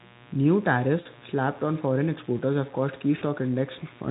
new tariffs slapped on foreign exporters have caused key stock index funds